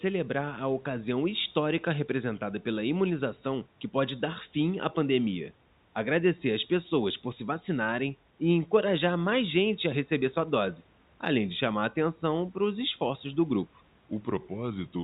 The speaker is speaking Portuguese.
celebrar a ocasião histórica representada pela imunização que pode dar fim à pandemia, agradecer as pessoas por se vacinarem e encorajar mais gente a receber sua dose, além de chamar atenção para os esforços do grupo. O propósito